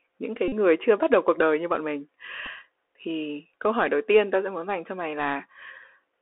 những cái người chưa bắt đầu cuộc đời như bọn mình. Thì câu hỏi đầu tiên ta sẽ muốn dành cho mày là